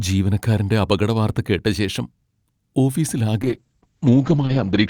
ജീവനക്കാരൻ്റെ അപകടവാർത്ത കേട്ടശേഷം ഓഫീസിലാകെ മൂകമായ